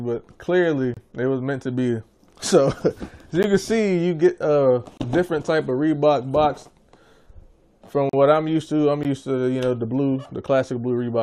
but clearly it was meant to be. So as you can see, you get a different type of Reebok box from what I'm used to. I'm used to you know the blue, the classic blue Reebok